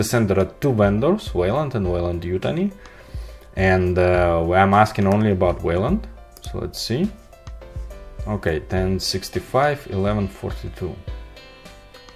understand there are two vendors, Wayland and Wayland Yutani. And uh, I'm asking only about Wayland. So let's see. Okay, 1065, 1142.